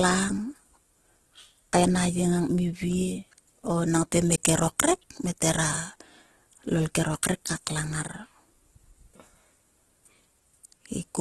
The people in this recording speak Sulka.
klana, kain a ye ngang kmivie o mekero kre me thera lol kero krek ka ka klanga ngar. He